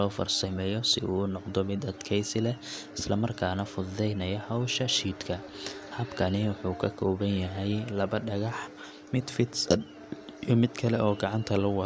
losameyo si uu unoqdo mid adkeysi leh isla marka nah dududeynayo hosha shidka, habkani wuxu kakobanyahay labo dagax mid fidsan iyo mid kale oo gacanta lagu